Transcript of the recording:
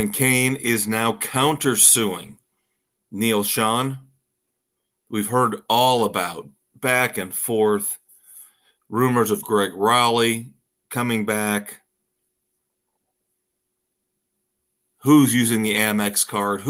Cain is now countersuing Neal Schon. We've heard all about back and forth rumors of Gregg Rolie coming back. Who's using the Amex card?